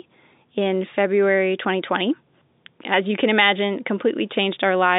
in February 2020. As you can imagine, completely changed our